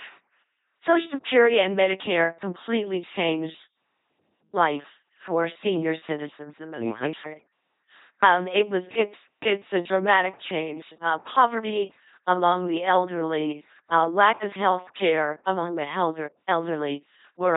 Social Security and Medicare completely changed life for senior citizens in this mm-hmm. country. Um, it was it's it's a dramatic change. Uh, poverty among the elderly, uh, lack of health care among the elder, elderly were